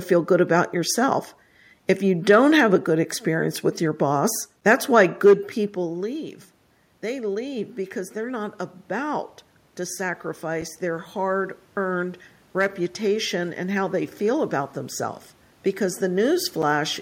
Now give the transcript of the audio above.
to feel good about yourself. If you don't have a good experience with your boss, that's why good people leave. They leave because they're not about to sacrifice their hard earned reputation and how they feel about themselves. Because the news flash